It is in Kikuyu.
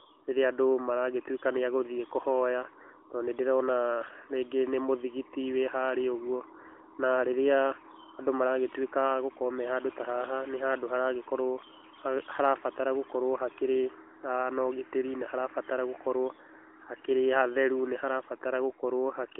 rĩrĩa andũ maragĩtwĩka nĩ agũthiĩ kũhoya, tondũ nĩ ndĩrona rĩngĩ nĩ mũthigiti wĩ harĩa ũguo, na rĩria andũ maragĩtuĩka agũkorwo me handũ ta haha, nĩ handũ haragĩkorwo, harabatara gũkorwo hakĩrĩ na ũgitĩri, nĩ harabata gũkorwo hakĩrĩ hatheru, nĩ harabatara gũkorwo